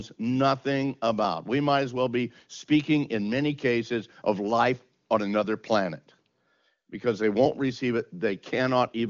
nothing about. We might as well be speaking in many cases of life on another planet because they won't receive it. They cannot